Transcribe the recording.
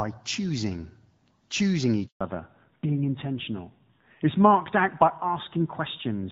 by choosing, choosing each other, being intentional. It's marked out by asking questions,